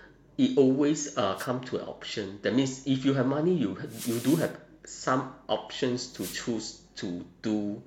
it always uh come to a option that means if you have money you you do have some options to choose to do